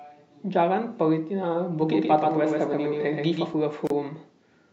Jalan Pelatina Bukit Batok West Avenue and Gift of Love Home